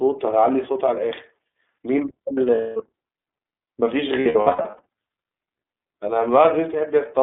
الصوت هعلي صوت على الاخر مين بقى اللي مفيش غيره ها انا ملاحظ انت تحبي أس- طب